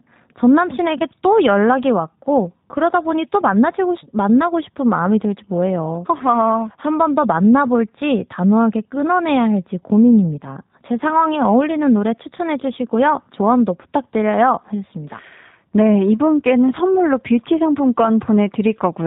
전 남친에게 또 연락이 왔고 그러다 보니 또 만나지고 시, 만나고 싶은 마음이 들지 뭐예요. 한번 더 만나볼지 단호하게 끊어내야 할지 고민입니다. 제 상황에 어울리는 노래 추천해 주시고요. 조언도 부탁드려요. 하셨습니다. 네, 이분께는 선물로 뷰티 상품권 보내드릴